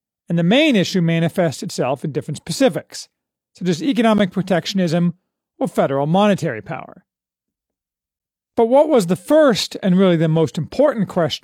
And the main issue manifests itself in different specifics, such as economic protectionism or federal monetary power. But what was the first and really the most important question